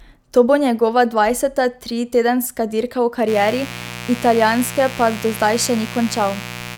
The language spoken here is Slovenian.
To bo njegova dvajseta tritedenska dirka v karieri, italijanske pa do zdaj še ni končal.